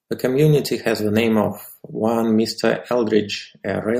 The community has the name of one Mr. Aldrich, a